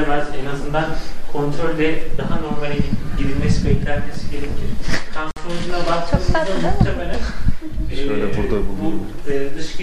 edilemez. En azından kontrolle daha normale gidilmesi beklenmesi gerekir. Kan sonucuna baktığımızda muhtemelen ee, şöyle ee, burada Bu e, dışkıyla